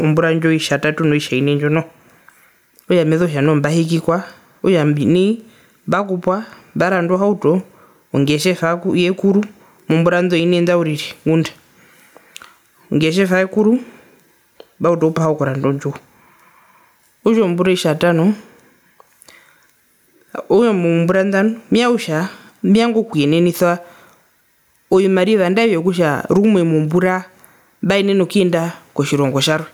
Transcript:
ombura indjo oitjatatu noitjaine ndjo noho okutja meso kutja nai mbahikikwa okutja nai mbakupwa mbaranda ohauto ongetjeva yekuru mozombura indo ine nda uriri ngunda ongetjeva yekuru mbautu okupaha okuranda ondjiwo, okutja ombura oitjatano okutja mozombura nda nu mevanga kutja mevanga okuyenenisa ovimariva andae vyokutja rumwe mombura mbwaenene okuyenda kotjirongo tjarwe.